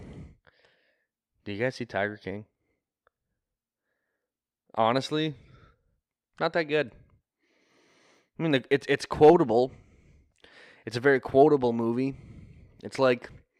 do you guys see Tiger King? Honestly, not that good. I mean, it's it's quotable it's a very quotable movie. It's like